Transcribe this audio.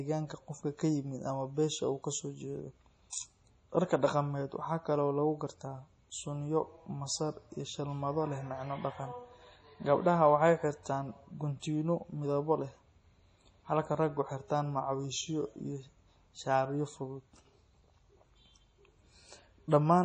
deeganka qofka uu kayimid ama beesha uu kasoo jeedo, darka daqameed waxaa kale oo lagu gartaa suniyo, masar iyo sharmada leh, gabdaha waxeey xirtaan guntiimo, halka ragu xirtaan macawiisyo iyo sharar fudud, damaan